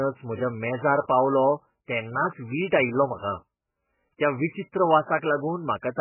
म्हज्या मेजार पावलो तेन्नाच वीट आयिल्लो म्हाका. त्या विचित्र वासाक लागून म्हाका